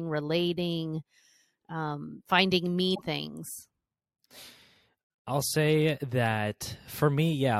relating, um, finding meaning things. I'll say that for me, yeah,